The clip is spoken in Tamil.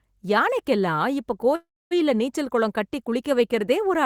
யானைக்கெல்லாம் இப்ப கோயில்ல நீச்சல் குளம் கட்டி குளிக்க வைக்கிறதே ஒரு